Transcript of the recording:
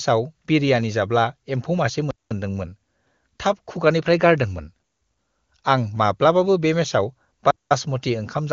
मेसाव बिरियानी जाब्ला एम्फौ मासे मोन्दोंमोन, थाब खुगानिफ्राइ गारदोंमोन। आं माब्लाबाबो बे मेसआव बासमती ओंखाम